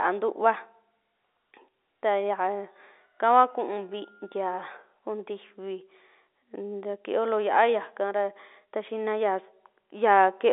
ntuva, ta yaakua kua kuu viintia, kuu intifi ta kioo loo ya'a yakara, ta xina ya keo